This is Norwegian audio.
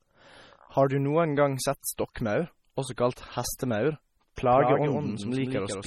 Har du noen gang sett stokkmaur, også kalt hestemaur, plageånden som liker å